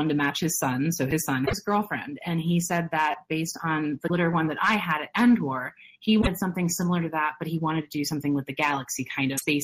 one to match his son. So his son his girlfriend. And he said that based on glitter one that I had at End War, he wanted something similar to that, but he wanted to do something with the galaxy kind spacey